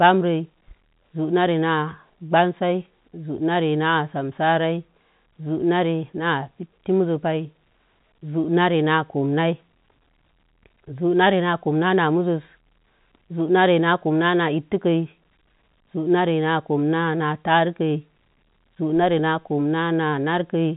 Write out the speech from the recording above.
bamburon, zu nare na gbansai, zu nare na samsaarai, zu nare na piti muzozi zu nare na komnai, zu nare na komnai muzozi, zu nare na komnai ittəkə, zu nare na komnai tarkəi, zu nare na komnai narekə.